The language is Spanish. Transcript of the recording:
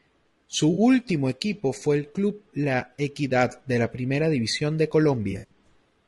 Su último equipo fue el club La Equidad de la Primera División de Colombia.